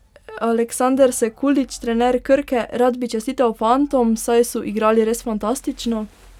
Aleksander Sekulić, trener Krke: "Rad bi čestital fantom, saj so igrali res fantastično.